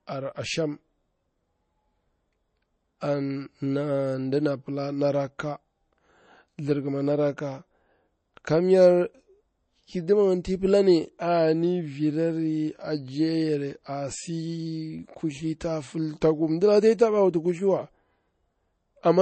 ar a sham ndana pila thlirkima na rakka, kamnyar hidima ngini, kamnyar hidima gini ti pila ni anri virari ajiya yari asi, kuthli ta fultakur mdilaka taɗi taba wuti kuthlina amma